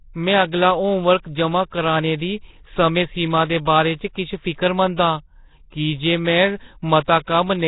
में अगला होमवर्क जमा कराने दी समें सीमा दे बारे च किश फिकरमंद आं की जे में मता कम्म